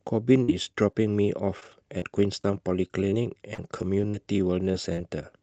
Korbin IS dropping Me off At Queenstown Polyclinic and Community Wellness Centre